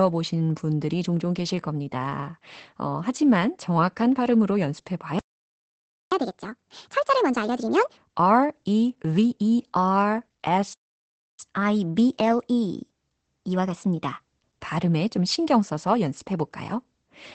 들어보신 분들이 종종 계실 겁니다. 어, 하지만 정확한 발음으로 연습해 봐야 되겠죠. 철자를 먼저 알려드리면, R-E-V-E-R-S-I-B-L-E. E e. 이와 같습니다. 발음에 좀 신경 써서 연습해 볼까요?